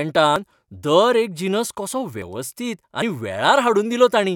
रेस्टॉरंटांत दर एक जिनस कसो वेवस्थीत आनी वेळार हाडून दिलो तांणी.